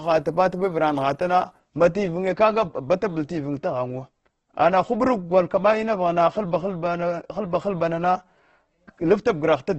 hahad tapatapi vra nghatana mbata ivnnye kaga patabl tivn taghan wawa ana hubuack gil kaba ina vaghana hulba habl boma lifta gragh